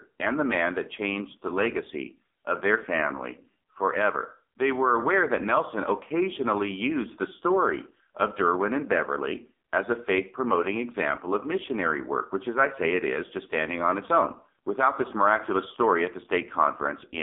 and the man that changed the legacy of their family forever. They were aware that Nelson occasionally used the story of Derwin and Beverly as a faith promoting example of missionary work, which, as I say, it is, just standing on its own without this miraculous story at the stake conference